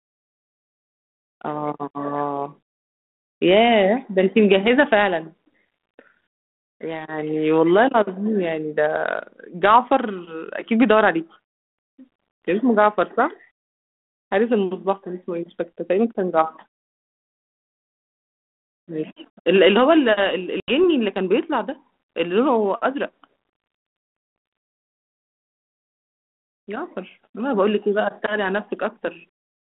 اه ياه ده انت مجهزه فعلا يعني والله العظيم يعني ده جعفر اكيد بيدور عليكي كان اسمه جعفر صح؟ حارس المصباح كان اسمه ايه مش فاكره تقريبا كان جعفر ماشي ال- اللي هو ال- ال- الجني اللي كان بيطلع ده اللي لونه ازرق جعفر انا بقول لك ايه بقى اشتغلي على نفسك اكتر